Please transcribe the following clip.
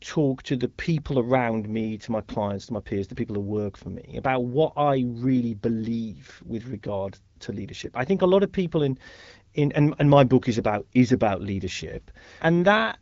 talk to the people around me, to my clients, to my peers, to people who work for me about what I really believe with regard to leadership. I think a lot of people in, in and, and my book is about is about leadership, and that